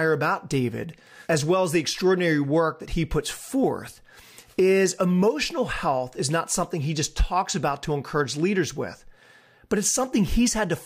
about David, as well as the extraordinary work that he puts forth, is emotional health is not something he just talks about to encourage leaders with, but it's something he's had to